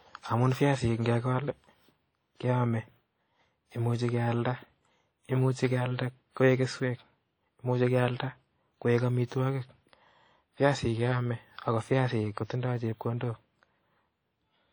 Amun viasik ngekol keome. Imuche kealda koik keswek , imuche kealda koikomitwogik Viasik keome ako viasik kotindo chepkondok.